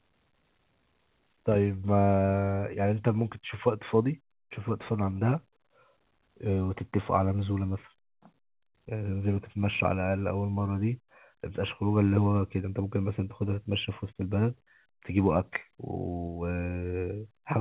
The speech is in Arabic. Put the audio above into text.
طيب ما يعني انت ممكن تشوف وقت فاضي تشوف وقت فاضي عندها اه، وتتفقوا على نزوله مثلا يعني تنزلوا تتمشوا على الأقل أول مرة دي ما تبقاش خروجة اللي هو كده أنت ممكن مثلا تاخدها تتمشى في وسط البلد تجيبوا أكل وحاجة